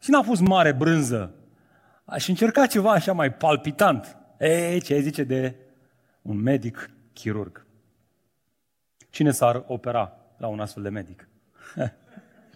și n-a fost mare brânză. Aș încerca ceva așa mai palpitant. E, ce ai zice de un medic chirurg? Cine s-ar opera la un astfel de medic?